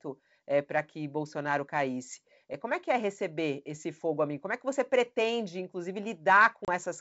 é, eh, para que Bolsonaro caísse. como é que é receber esse fogo amigo? Como é que você pretende, inclusive, lidar com essas